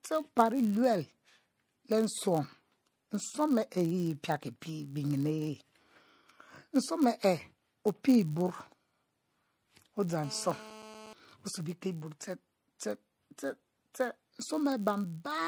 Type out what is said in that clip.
ste opari luel le nsuom nsuom ere yi epia ki pie binyin le e;nsuom e opie e;bor odzang nsuom osue beke nsuom